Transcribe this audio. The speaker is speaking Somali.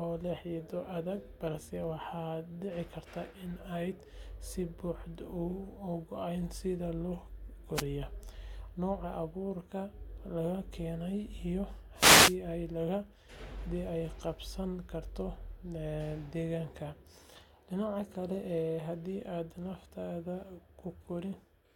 oo leh xididdo adag, balse waxaa dhici karta in aanad si buuxda u ogayn sida loo koriyay, nooca abuurka laga keenay, iyo haddii ay la qabsan karto deegaankaaga. Dhinaca kale, haddii aad